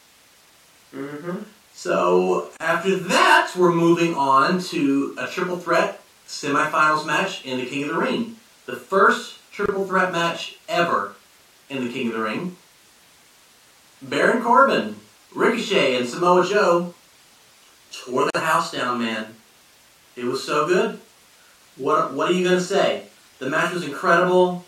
Mm-hmm. So after that, we're moving on to a triple threat semifinals match in the King of the Ring. The first triple threat match ever in the King of the Ring. Baron Corbin, Ricochet, and Samoa Joe tore the house down, man. It was so good. What what are you gonna say? The match was incredible.